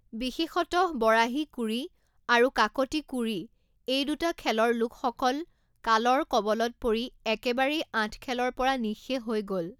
বিশেষতঃ বৰাহী কুৰি আৰু কাকতি কুৰি এই দুটা খেলৰ লোক সকল কালৰ কৱলত পৰি একেবাৰেই আঠখেলৰ পৰা নিঃশেষ হৈ গ'ল।